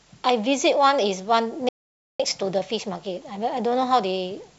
I visit one is one next to the Fish Market I mean I don't know how they